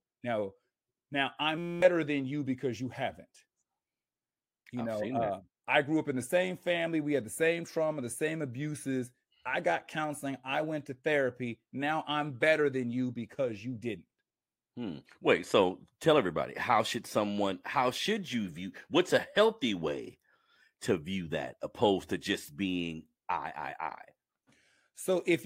Now now I'm better than you because you haven't. You I've know, uh, I grew up in the same family. We had the same trauma, the same abuses. I got counseling. I went to therapy. Now I'm better than you because you didn't. Hmm. Wait, so tell everybody how should someone, how should you view, what's a healthy way to view that opposed to just being I, I, I? So if